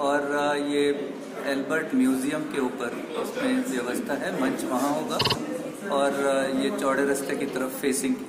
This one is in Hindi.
और ये एल्बर्ट म्यूज़ियम के ऊपर उसमें व्यवस्था है मंच वहाँ होगा और ये चौड़े रास्ते की तरफ फेसिंग